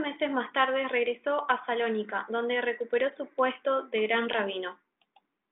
meses más tarde regresó a Salónica, donde recuperó su puesto de gran rabino.